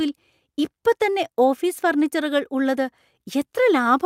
ഇപ്പത്തന്നെ ഓഫീസ് ഫർണിച്ചറുകൾ ഉള്ളത് എത്ര ലാഭമാണ്.